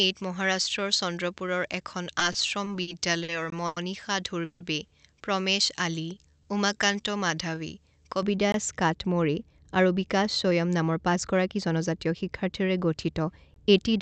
মে'ত মহাৰাষ্ট্ৰৰ চন্দ্ৰপুৰৰ এখন আশ্ৰম বিদ্যালয়ৰ মনীষা ধুৰবে, প্ৰমেশ আলী, উমাকান্ত মাধাৱী, কবিদাস কাটমোড়ে আৰু বিকাশ সোয়ম নামৰ পাঁচগৰাকী জনজাতীয় শিক্ষাৰ্থীৰে গঠিত এটি